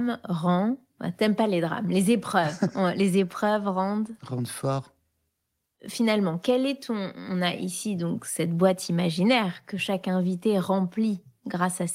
rend, t'aimes pas les drames, les épreuves, les épreuves rendent... Rendent fort. Finalement, quel est ton... On a ici donc cette boîte imaginaire que chaque invité remplit grâce à